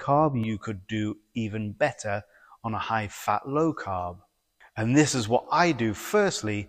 carb, you could do even better on a high fat, low carb. And this is what I do firstly